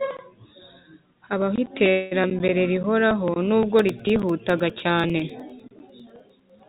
Habaho iterambere rihoraho n ubwo ritihutaga cyane